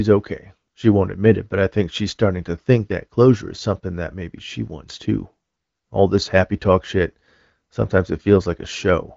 okay. She won't admit it, but I think she's starting to think that closure is something that maybe she wants too. All this happy talk shit, sometimes it feels like a show.